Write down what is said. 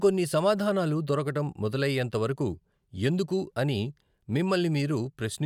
కొన్ని సమాధానాలు దొరకడం మొదలయ్యేంత వరకు, 'ఎందుకు?,' అని మిమ్మల్ని మీరు